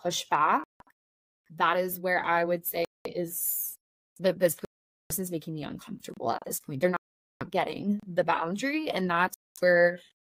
push back, that is where I would say is that this person is making me uncomfortable at this point. They're not getting the boundary. And that's where